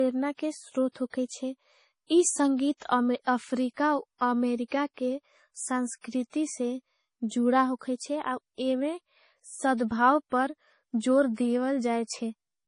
प्रेरिणा। के स्रोथ हो के छे इस संगीत अमे अफरीका और अमेरिका के। संस्कृति से जूड़ा हो के छे और इमे सदभाव पर जोर दिये वल जाये छे।